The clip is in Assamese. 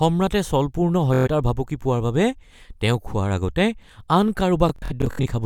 সম্ৰাটে ছলপূৰ্ণ হত্যাৰ ভাবুকি পোৱাৰ বাবে তেওঁ খোৱাৰ আগতে আন কাৰোবাক খাদ্যখিনি